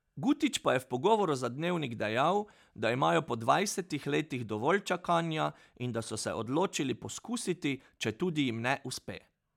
Gutić pa je v pogovoru za Dnevnik dejal, da imajo po dvajsetih letih dovolj čakanja in da so se odločili poskusiti, četudi jim ne uspe.